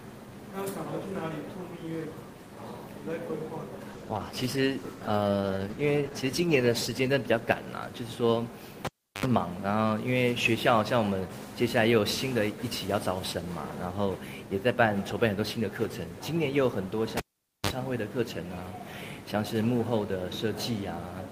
那去哪里度蜜月？在规划哇，其实呃，因为其实今年的时间真的比较赶啦，就是说忙，然后因为学校像我们接下来又有新的一起要招生嘛，然后也在办筹备很多新的课程。今年又有很多像唱会的课程啊，像是幕后的设计啊，